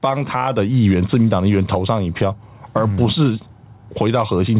帮他的议员、自民党的议员投上一票，而不是回到核心